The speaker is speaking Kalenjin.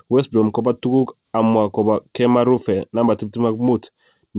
West Brom kobo tuguk amwa kobo Kemar Roofe, 25,